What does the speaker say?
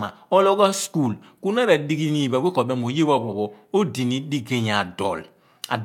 oloogh a school ku na ra dighi ni loho o we ko beom ni mo oye pho ophon pho odini diggy adool